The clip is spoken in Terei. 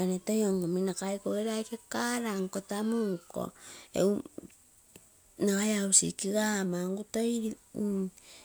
nee toi ominakai iko gere aike car nkoo, tamuu nkoo, nagai hausik kigia amangui toi